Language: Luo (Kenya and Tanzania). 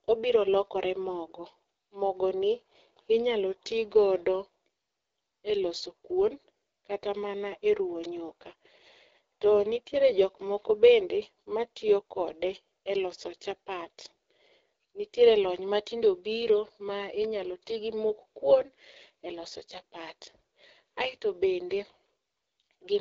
obiro lokore mogo. Mogoni inyalo ti godo e loso kuon kata mana e ruwo nyuka. To nitiere jokmoko bende matiyo kode e loso chapat, nitiere lony matinde obiro ma iyalo ti gi mok kuon e loso chapat. Aeto bende